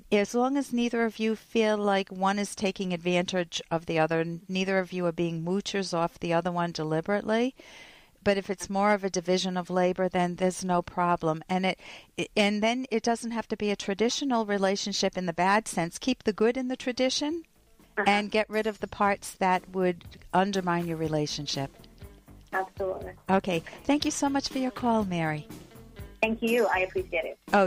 as long as neither of you feel like one is taking advantage of the other, neither of you are being moochers off the other one deliberately, but if it's more of a division of labor then there's no problem and it and then it doesn't have to be a traditional relationship in the bad sense keep the good in the tradition uh-huh. and get rid of the parts that would undermine your relationship. Absolutely. Okay. Thank you so much for your call, Mary. Thank you. I appreciate it. Oh,